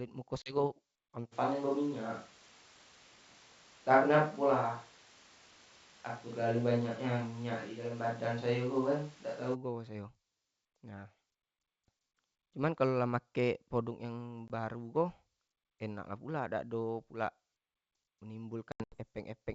muko tu gampang nian beminyak, ngapo lah kau terlalu banyak nian minyak di dalam badan sayo kan dak pulo tau sayo kan cumakalo lah makek produk yang baru tu kan enak lah pulo dak do menimbulkan efek-efek